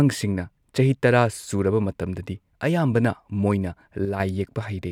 ꯑꯉꯥꯡꯁꯤꯡꯅ ꯆꯍꯤ ꯇꯔꯥ ꯁꯨꯔꯕ ꯃꯇꯝꯗꯗꯤ ꯑꯌꯥꯝꯕꯅ ꯃꯣꯏꯅ ꯂꯥꯏ ꯌꯦꯛꯄ ꯍꯩꯔꯦ꯫